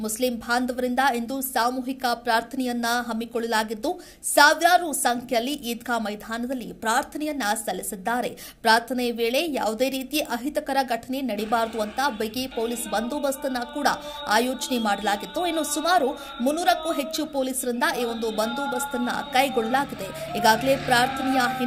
Muslim ಬಾಂಧವರಿಂದ ಇಂದು ಸಾಮೂಹಿಕ ಪ್ರಾರ್ಥನೆಯನ್ನ ಹಮ್ಮಿಕೊಳ್ಳಲಾಗಿದ್ದು ಸಾವಿರಾರು ಸಂಖ್ಯೆಯಲ್ಲಿ ಈದ್ಗಾ ಮೈದಾನದಲ್ಲಿ ಪ್ರಾರ್ಥನೆಯನ್ನ ಸಲ್ಲಿಸಿದ್ದಾರೆ ಪ್ರಾರ್ಥನೆ ವೇಳೆ ಯಾವುದೇ ರೀತಿ ಅಹಿತಕರ ಘಟನೆ ನಡೆಯಬಾರದು ಅಂತ ಬಿಗಿ ಪೊಲೀಸ್ ಬಂದೋಬಸ್ತನ್ನ ಕೂಡ ಆಯೋಜನೆ ಮಾಡಲಾಗಿತ್ತು ಇನ್ನು ಸುಮಾರು ಮುನ್ನೂರಕ್ಕೂ ಹೆಚ್ಚು ಪೊಲೀಸರಿಂದ ಈ ಒಂದು ಬಂದೋಬಸ್ತನ್ನ ಕೈಗೊಳ್ಳಲಾಗಿದೆ ಈಗಾಗಲೇ ಪ್ರಾರ್ಥನೆ ಚುನಾವಣೆಯ